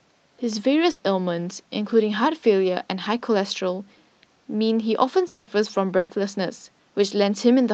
his various ailments including heart failure and high cholesterol mean he often suffers from breathlessness which lands him in the